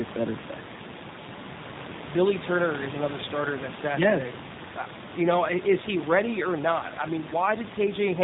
get better fast. Billy Turner is another starter that sat yes. today. Uh, you know, is he ready or not? I mean, why did KJ